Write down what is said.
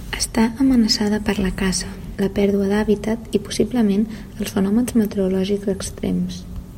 Està amenaçada per la caça, la pèrdua d'hàbitat i possiblement els fenòmens meteorològics extrems.